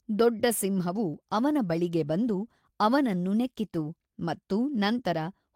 ದೊಡ್ಡ ಸಿಂಹವು ಅವನ ಬಳಿಗೆ ಬಂದು, ಅವನನ್ನು ನೆಕ್ಕಿತು ಮತ್ತು ನಂತರ